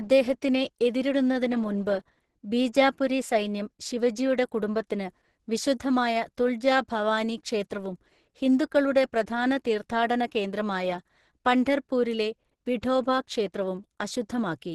അദ്ദേഹത്തിനെ എതിരിടുന്നതിന് മുൻപ്, ബീജാപുരി സൈന്യം ശിവജിയുടെ കുടുംബത്തിന് വിശുദ്ധമായ തുൾജാ ഭവാനി ക്ഷേത്രവും ഹിന്ദുക്കളുടെ പ്രധാന തീർത്ഥാടന കേന്ദ്രമായ പണ്ഡർപൂരിലെ വിഠോബ ക്ഷേത്രവും അശുദ്ധമാക്കി.